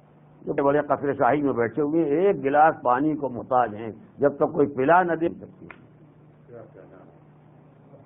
जो बड़े कसरे शाही में बैठे हुए एक गिलास पानी को मोहताज हैं जब तक तो कोई पिला न दे नहीं सकती